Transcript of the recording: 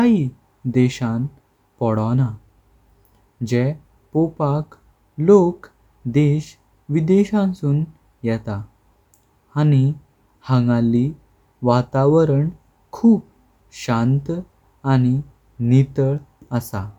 देशान पडणा जे पोपाक लोक देश विदेशून येता। आणि हांगारली वातावरण खूप शांत आणि नितळ आसं।